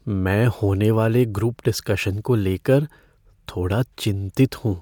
मैं होने वाले ग्रुप डिस्कशन को लेकर थोड़ा चिंतित हूँ।